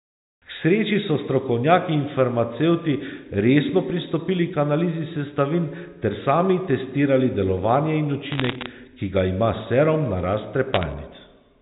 K sreči so strokovnjaki in farmacevti resno pristopili k analizi sestavin ter sami testirali delovanje in učinek, ki ga ima serum na rast trepalnic.